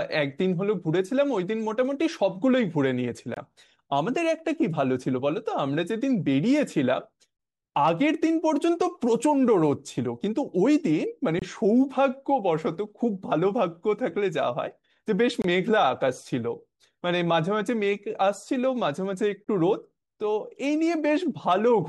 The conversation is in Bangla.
একদিন হলো ঘুরেছিলাম ওই দিন মোটামুটি সবগুলোই ঘুরে নিয়েছিলাম আমাদের একটা কি ভালো ছিল বলো তো আমরা যেদিন বেরিয়েছিলাম আগের দিন পর্যন্ত প্রচন্ড রোদ ছিল কিন্তু ওই দিন মানে সৌভাগ্যবশত খুব ভালো ভাগ্য থাকলে যা হয় যে বেশ মেঘলা আকাশ ছিল মানে মাঝে মাঝে মেঘ আসছিল মাঝে মাঝে একটু রোদ তো এই নিয়ে বেশ ভালো